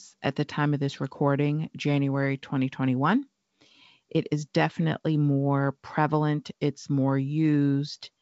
at the time of this recording, January 2021. It is definitely more prevalent, it's more used.